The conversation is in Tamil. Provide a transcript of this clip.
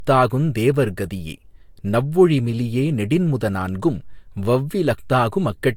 தாகுந் தேவர் கதியே னவ்வொழி மெலியே நெடின்முத னான்கும் வவ்வி லஃதாகு மக்கட்